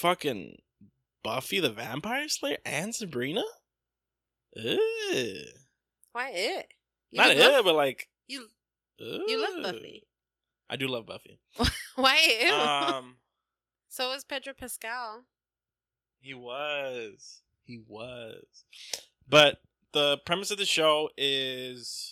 fucking Buffy the Vampire Slayer and Sabrina. Ew. Why it? not Not head, but like you. Ooh. You love Buffy. I do love Buffy. Why? Ew. Um. So was Pedro Pascal. He was. He was. But the premise of the show is